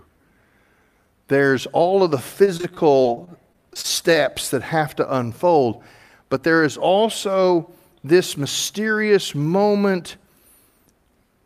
There's all of the physical steps that have to unfold, but there is also this mysterious moment